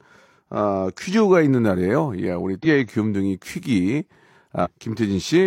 아, 퀴즈가 있는 날이에요. 예, 우리 퀴즈계의 귀염둥이 퀴기, 김태진 씨,